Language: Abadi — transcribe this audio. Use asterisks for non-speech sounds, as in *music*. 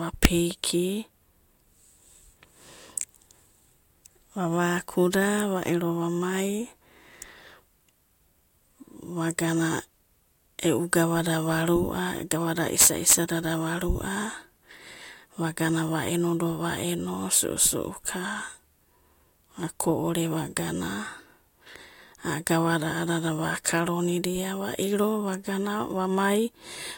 vapeigi, va'va'akuda va'ero vamai, va gana e'u gavada va'rua, gavada isa'isadada va'rua. vagano a'enodo va'eno su'u su'uka va'ko'ore vagana a'a gavada va'akaronida *unintelligible* va'mai